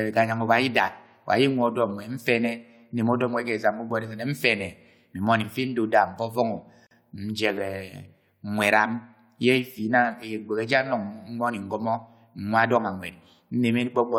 ẹganyang ubaidat wa yẹ ngwa ọdọm nwẹ. Nfẹnẹ nreme ọdọm gbọgbọri nzɨne, nfẹnẹ mi nbọni nfi nduda nvọvọngọ. Njẹgẹ nwẹd ye ifidinang nnọng ngọmọ nwa dọng anwẹd. Nreme gbọgbọri